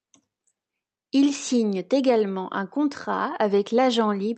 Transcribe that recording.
Ils signent également un contrat avec l'agent libre,